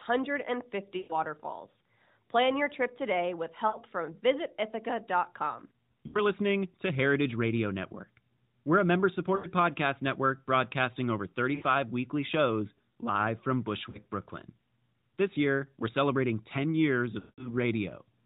150 waterfalls. Plan your trip today with help from visitithaca.com. You're listening to Heritage Radio Network. We're a member supported podcast network broadcasting over 35 weekly shows live from Bushwick, Brooklyn. This year, we're celebrating 10 years of radio